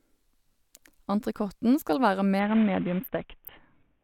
Entrecoten skal være mer enn medium stekt.